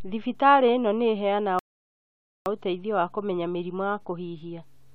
Thibitarĩ ĩno nĩĩheanaga ũteithio wa kũmenya mĩrimũ ya kũhihia